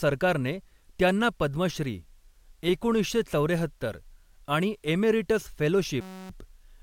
सरकारने त्यांना पद्मश्री एकोणीसशे चौऱ्याहत्तर आणि एमेरिटस फेलोशिप